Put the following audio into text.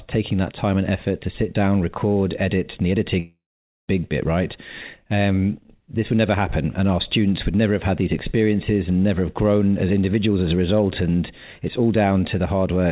taking that time and effort to sit down, record, edit, and the editing big bit, right? Um, this would never happen and our students would never have had these experiences and never have grown as individuals as a result and it's all down to the hard work